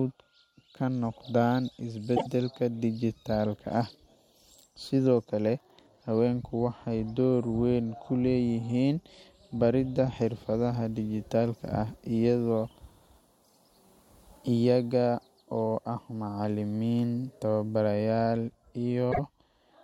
ka noqdaan isbeddelka digital ah. Sidoo kale haweenku waxay door weyn ku leeyihiin baridda xirfadaha dijitaalka ah iyaaga aah macalimin tobobarayaal iyo